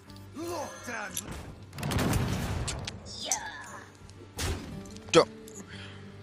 Yeah. Uh, don't.